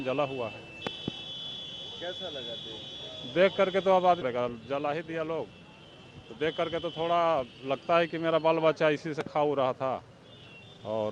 जला हुआ है कैसा लगा देख देख करके तो अब आदमी करेगा जला ही दिया लोग तो देख करके तो थोड़ा लगता है कि मेरा बाल बच्चा इसी से खा रहा था और